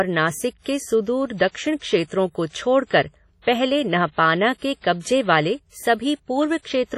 और नासिक के सुदूर दक्षिण क्षेत्रों को छोड़कर, पहले नहपाना के कब्जे वाले सभी पूर्व क्षेत्रों